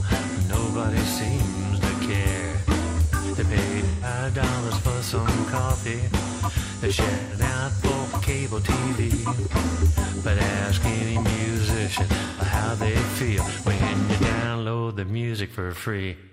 Nobody seems to care. They paid five dollars for some coffee. They're shelling out for cable TV. But ask any musician how they feel when you download the music for free. And